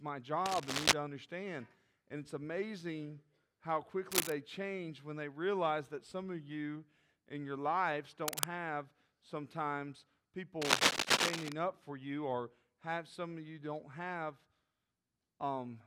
my job and need to understand. And it's amazing how quickly they change when they realize that some of you in your lives don't have sometimes people standing up for you or have some of you don't have um,